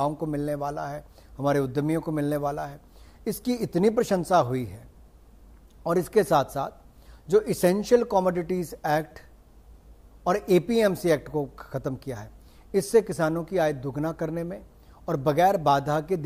को मिलने वाला है हमारे उद्यमियों को मिलने वाला है इसकी इतनी प्रशंसा हुई है और इसके साथ साथ जो इसेंशियल कॉमोडिटीज़ एक्ट और एपीएमसी एक्ट को ख़त्म किया है इससे किसानों की आय दुगना करने में और बगैर बाधा के